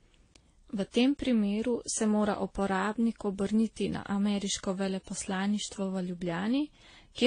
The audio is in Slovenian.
V tem primeru se mora uporabnik obrniti na ameriško veleposlaništvo v Ljubljani,